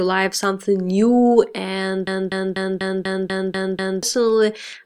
life something new and personally,